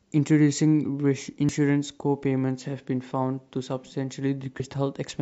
introducing wish insurance co payments have been found to substantially decrease health